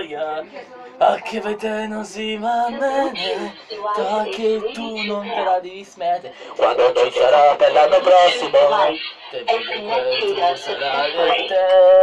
a che vedere non si va bene da che tu non te la devi smettere quando ci sarà per l'anno prossimo te vedo che tu sarai te